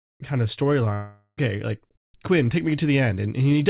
kind of storyline. okay, like Quinn, take me to the end, and, and, he